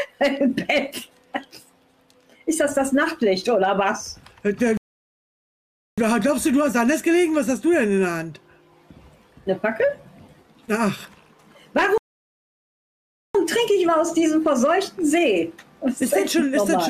im Bett. Ist das das Nachtlicht oder was? Äh, glaubst du, du hast alles gelegen? Was hast du denn in der Hand? Eine Fackel? Ach. Warum trinke ich mal aus diesem verseuchten See? Das ist, ist, denn schon, ist denn